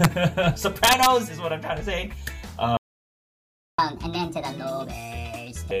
sopranos is what I'm trying to say, um, and then to the lowers. Okay,